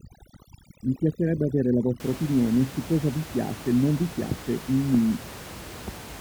Mi piacerebbe avere la vostra opinione su cosa vi piace/non vi piace in Minix.